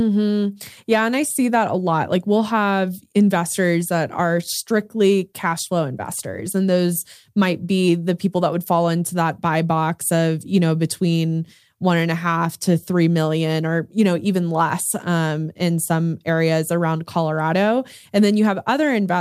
hmm Yeah. And I see that a lot. Like, we'll have investors that are strictly cash flow investors, and those might be the people that would fall into that buy box of, you know, between one and a half to three million or you know even less um, in some areas around colorado and then you have other